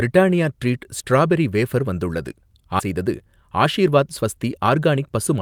Britannia treat strawberry wafer வந்துள்ளது, செய்தது Aashirvaad Svasti organic பசுமாட்டு